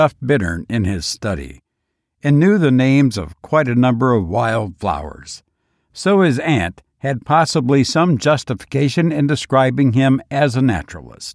bittern in his study and knew the names of quite a number of wild flowers. So his aunt had possibly some justification in describing him as a naturalist.